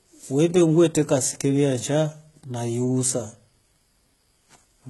Wembe wete kasi wevea shaa na iyusa.